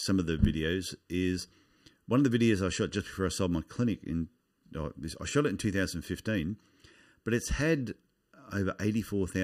some of the videos is one of the videos I shot just before I sold my clinic in. Oh, I shot it in 2015, but it's had over 84,000